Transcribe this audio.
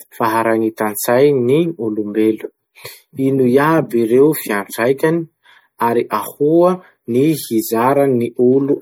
faharanitan-tsai'ny olombelo. Ino iaby ireo fiantraikany ary ahoa ny hizarany olo